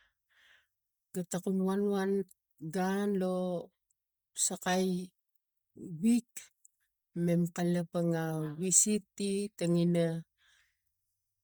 ga tokum wanwan gun lo sakai wik mem kalapang ina visit ti